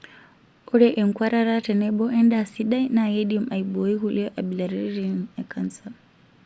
Ore enkuatata tenebo endaa sidai naa keidim aiboii nkulie abilaritin e kansa.